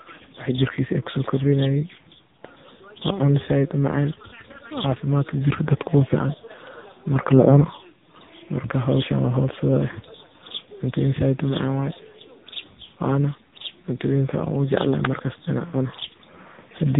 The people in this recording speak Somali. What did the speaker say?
khudaar kala